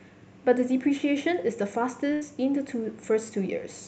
but the depreciation is the fastest in the two first two years